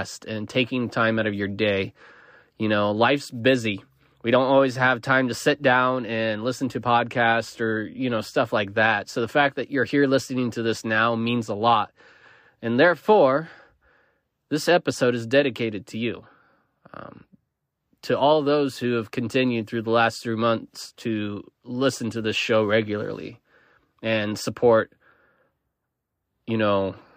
and taking time out of your day you know, life's busy. We don't always have time to sit down and listen to podcasts or, you know, stuff like that. So the fact that you're here listening to this now means a lot. And therefore, this episode is dedicated to you. Um, to all those who have continued through the last three months to listen to this show regularly and support, you know,